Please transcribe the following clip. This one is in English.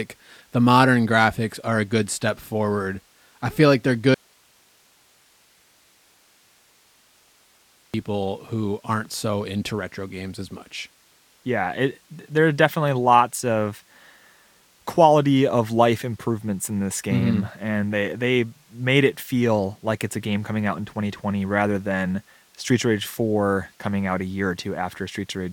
like the modern graphics are a good step forward. I feel like they're good people who aren't so into retro games as much. Yeah, it, there are definitely lots of quality of life improvements in this mm-hmm. game, mm-hmm. and they they made it feel like it's a game coming out in 2020 rather than Streets of Rage 4 coming out a year or two after Streets of Rage